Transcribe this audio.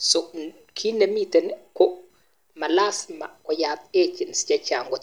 so kii ne miten ko ma lasma koyat agents che chang